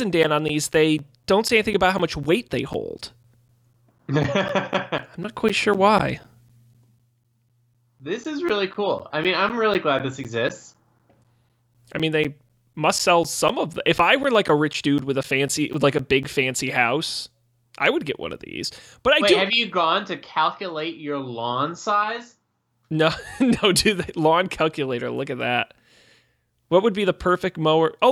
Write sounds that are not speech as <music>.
Dan, on these, they don't say anything about how much weight they hold. <laughs> I'm not quite sure why. This is really cool. I mean, I'm really glad this exists. I mean, they must sell some of the, if I were like a rich dude with a fancy with like a big fancy house, I would get one of these. But I Wait, do have you gone to calculate your lawn size? No, <laughs> no, do the lawn calculator. Look at that. What would be the perfect mower? Oh,